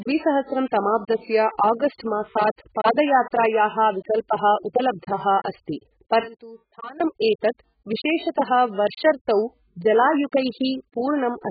द्विसहस्रं तमाब्दस्य आगस्ट् मासात् पदयात्रायाः विकल्पः उपलब्धः अस्ति, परन्तु स्थानम् एतत्, विशेषतः वर्षर्तौ जलायुकैः पूर्णम्